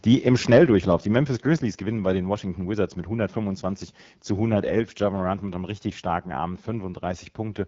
die im Schnelldurchlauf. Die Memphis Grizzlies gewinnen bei den Washington Wizards mit 125 zu 111. Javon Rand mit einem richtig starken Abend, 35 Punkte